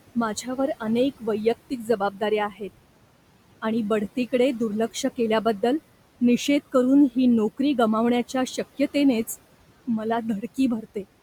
माझ्यावर अनेक वैयक्तिक जबाबदाऱ्या आहेत आणि बढतीकडे दुर्लक्ष केल्याबद्दल निषेध करून ही नोकरी गमावण्याच्या शक्यतेनेच मला धडकी भरते.